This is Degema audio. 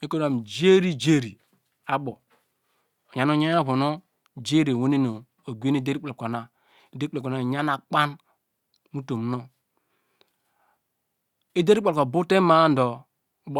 mekoto ma mu jerijeri abow iyan oyaw ovonu jeri owene ogbiye nu ederkplakpa na ederkplakpa na oyan akan mu utum nu ederkplakpa abowte madu ubow